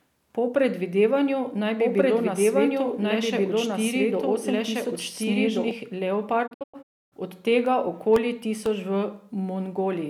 Po predvidevanju naj bi bilo na svetu le še od štiri do osem tisoč snežnih leopardov, od tega okoli tisoč v Mongoliji.